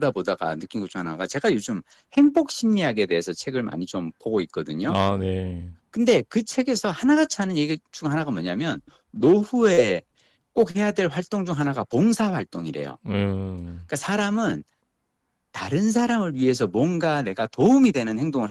들여다보다가 느낀 것 중 하나가 제가 요즘 행복 심리학에 대해서 책을 많이 좀 보고 있거든요. 아, 네. 근데 그 책에서 하나같이 하는 얘기 중 하나가 뭐냐면 노후에 꼭 해야 될 활동 중 하나가 봉사 활동이래요. 음. 그러니까 사람은 다른 사람을 위해서 뭔가 내가 도움이 되는 행동을